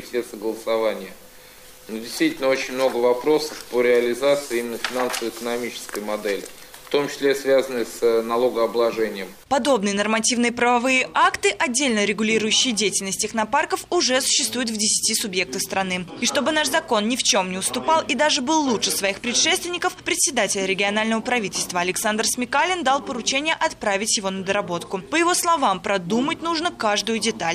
все согласования действительно очень много вопросов по реализации именно финансово-экономической модели в том числе связанные с э, налогообложением. Подобные нормативные правовые акты, отдельно регулирующие деятельность технопарков, уже существуют в 10 субъектах страны. И чтобы наш закон ни в чем не уступал и даже был лучше своих предшественников, председатель регионального правительства Александр Смекалин дал поручение отправить его на доработку. По его словам, продумать нужно каждую деталь.